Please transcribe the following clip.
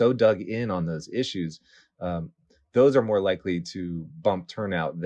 dug in on those issues. Um, those are more likely to bump turnout